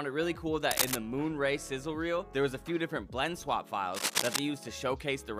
it really cool that in the Moonray sizzle reel, there was a few different blend swap files that they used to showcase the